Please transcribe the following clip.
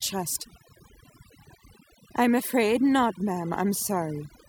chest. I'm afraid not, ma'am, I'm sorry.